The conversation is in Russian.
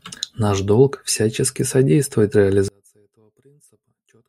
Наш долг — всячески содействовать реализации этого принципа, четко